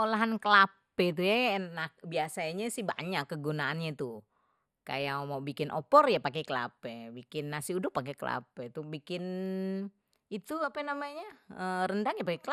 olahan kelape biasanye sih banyak kegunaannya itu kayak mau bikin opor ya pakai kelapa bikin nasi uduk pakai kelape itu bikin itu apa namanya rendang pake